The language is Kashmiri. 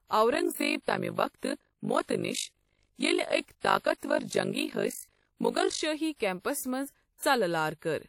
اورنگ زیب تَمہِ وقتہٕ موتہٕ نش ییٚلہ ٲکۍ طاقَت وَر جنگی حٔسۍ مغل شٲہی کیمپس منٛز ژَلہٕ لار کٔر۔